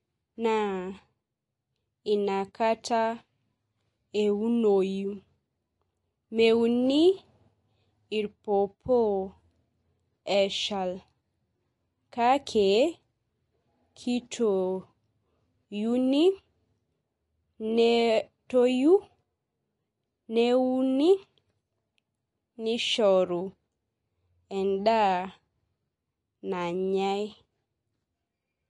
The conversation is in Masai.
na inakata eunoyu meuni irpopo eshal kake kitouni netoyu neuni nishoru endaa nannyai